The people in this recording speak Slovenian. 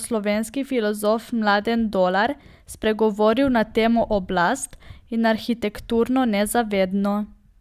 slovenski filozof Mladen Dolar spregovoril na temo Oblast in arhitekturno nezavedno.